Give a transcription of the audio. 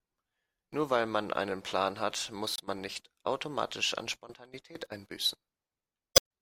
Nur weil man einen Plan hat, muss man nicht automatisch an Spontanität einbüßen.